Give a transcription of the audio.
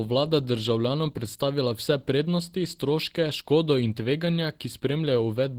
vlada državljanom predstavila vse prednosti, stroške, škodo in tveganja, ki spremljajo uvedbo